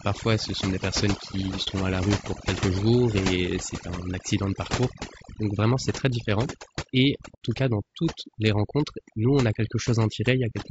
parfois ce sont des personnes qui sont à la rue pour quelques jours et c'est un accident de parcours. Donc vraiment, c'est très différent. Et en tout cas, dans toutes les rencontres, nous, on a quelque chose à en tirer, il y a quelque